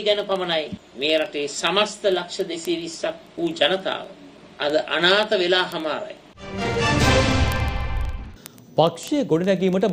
ගැන පමණයි මේ රටේ සමස්ත ලක්ෂ 220ක් වූ ජනතාව අද අනාථ වෙලා හමාරයි. පක්ෂය ගොඩනැගීමට